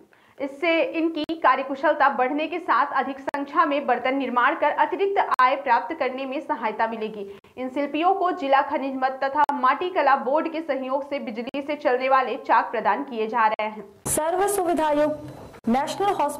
इससे इनकी कार्यकुशलता बढ़ने के साथ अधिक संख्या में बर्तन निर्माण कर अतिरिक्त आय प्राप्त करने में सहायता मिलेगी इन शिल्पियों को जिला खनिज मत तथा माटी कला बोर्ड के सहयोग से बिजली से चलने वाले चाक प्रदान किए जा रहे हैं सर्व सुविधा नेशनल